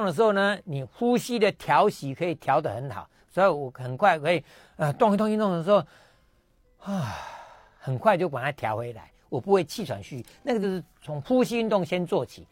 的时候呢，你呼吸的调息可以调得很好，所以我很快可以呃动一动运动的时候，啊。很快就把它调回来，我不会气喘吁吁。那个就是从呼吸运动先做起，